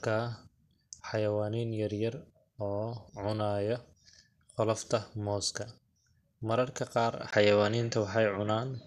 arkaa xayawaniin yaryar oo cunaaya qolofta mooska ,mararka qaar xayawaniinta waxeey cunaan